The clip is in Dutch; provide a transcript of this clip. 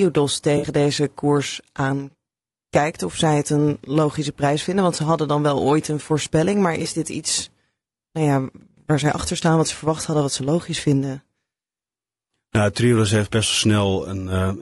Triodos tegen deze koers aankijkt? Of zij het een logische prijs vinden? Want ze hadden dan wel ooit een voorspelling, maar is dit iets nou ja, waar zij achter staan, wat ze verwacht hadden, wat ze logisch vinden? Nou, Triodos heeft best wel snel een eh,